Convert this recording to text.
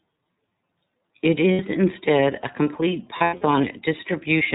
It is instead a complete Python distribution